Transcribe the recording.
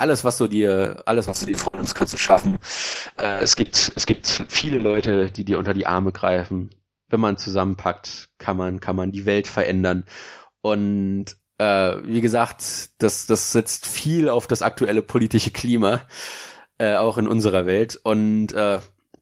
alles, was du dir, alles, was du dir vornimmst, kannst du schaffen. Äh, es gibt, es gibt viele Leute, die dir unter die Arme greifen. Wenn man zusammenpackt, kann man, kann man die Welt verändern. Und äh, wie gesagt, das, das setzt viel auf das aktuelle politische Klima, äh, auch in unserer Welt. Und äh,